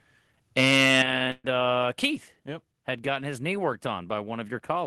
And uh, Keith yep. had gotten his knee worked on by one of your